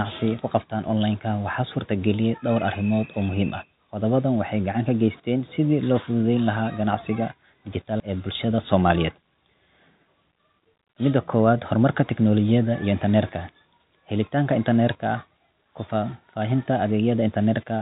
ganacsiga u qabtaan online-ka ah, waxaa suurtagal ka dhigay dhowr arrimood oo muhiim ah. Caqabadahaas waxa ay gacan ka geysteen sidii loo fududeyn lahaa ganacsiga dijitaalka ee bulshada Soomaaliyeed. Midda koowaad: Horumarka teknoolajiyadda iyo helitaanka [cd]internetka. Ku faafinta adeegyada internetka